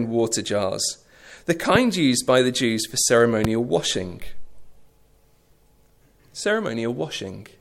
water jars, the kind used by the Jews for ceremonial washing. Ceremonial washing.